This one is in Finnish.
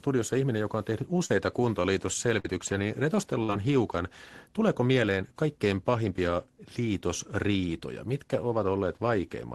studiossa ihminen, joka on tehnyt useita kuntaliitosselvityksiä, niin retostellaan hiukan. Tuleeko mieleen kaikkein pahimpia liitosriitoja? Mitkä ovat olleet vaikeimmat